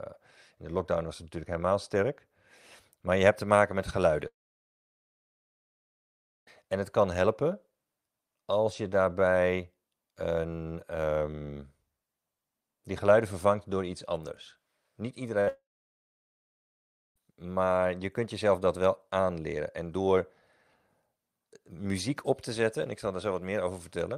in de lockdown was het natuurlijk helemaal sterk. Maar je hebt te maken met geluiden. En het kan helpen als je daarbij een, ehm, die geluiden vervangt door iets anders. Niet iedereen Maar je kunt jezelf dat wel aanleren. En door muziek op te zetten, en ik zal daar zo wat meer over vertellen,